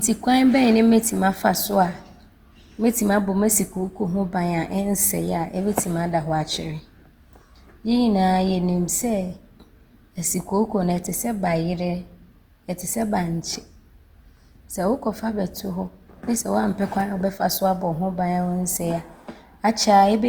Nti kwan bɛn ne mɛtim afa so a mɛtim abɔ m’asikooko ho ban a ɔnsɛe a ɔbɛtim ada hɔ akyɛ. Yɛ nyinaa yɛnim sɛ, asikooko no, ɔte sɛ bayerɛ. Ɔte sɛ bankye. Sɛ wokɔfa bɛto hɔ ne sɛ woampɛ kwan a wobɛfa so abɔ hoo ban a ɔnsɛe a, akyɛreeɛ a